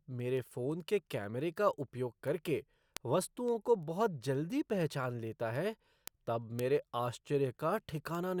मेरे फ़ोन के कैमरे का उपयोग करके वस्तुओं को बहुत जल्दी पहचान लेता है तब मेरी आश्चर्य का ठिकाना